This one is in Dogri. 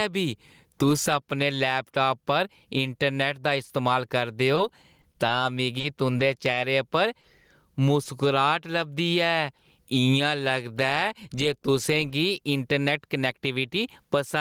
बी तुस अपने लैपटाप पर इंटरनैट्ट दा इस्तेमाल करदे ओ तां मिगी तुंʼदे चेह्‌रे उप्पर मुसकराहट लभदी ऐ। इʼयां लगदा ऐ जे तुसें गी इंटरनैट्ट कनैक्टीविटी